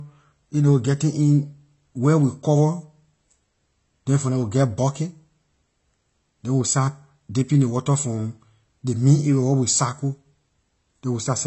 getting in where we covered then from there we geh bucket, then we start dipping ley water from ley main area where we circle, then we start